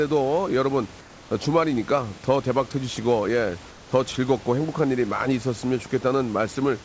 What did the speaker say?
해도 여러분 어, 주말이니까 더 대박 터지시고, 예, 더 즐겁고 행복한 일이 많이 있었으면 좋겠다는 말씀을